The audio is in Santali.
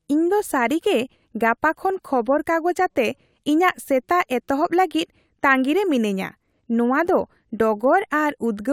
ᱤᱧᱫᱚ ᱥᱟᱹᱨᱤ ᱜᱮ ᱜᱟᱯᱟ ᱠᱷᱚᱱ ᱠᱷᱚᱵᱚᱨ ᱠᱟᱜᱚᱡᱽ ᱟᱛᱮ ᱤᱧᱟᱹᱜ ᱥᱮᱛᱟᱜ ᱮᱦᱚᱵᱚᱜ ᱞᱟᱹᱜᱤᱫ ᱛᱟᱺᱜᱤ ᱨᱮ ᱢᱤᱱᱟᱹᱧᱼᱟ ᱾ ᱱᱚᱶᱟ ᱫᱚ ᱰᱚᱜᱚᱨ ᱟᱨ ᱩᱫᱽᱜᱟᱹᱣ